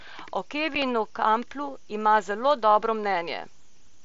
O Kevinu Kamplu ima zelo dobro mnenje.